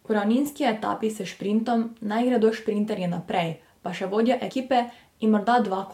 V ravninski etapi s šprintom naj gredo šprinterji naprej, pa še vodja ekipe in morda dva